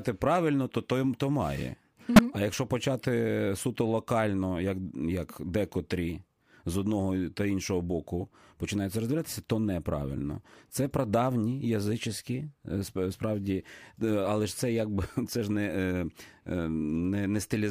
правильно, то то, то має. Mm-hmm. А якщо почати суто локально, як, як декотрі. З одного та іншого боку починається розділятися, то неправильно. Це прадавні язичні, е, справді, е, але ж це якби це ж не е, не, не